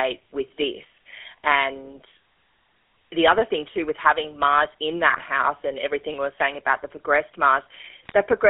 with this? And the other thing too with having Mars in that house and everything we are saying about the progressed Mars, that progressed